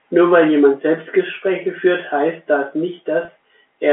Nur weil jemand Selbstgespräche führt, heißt das nicht, dass er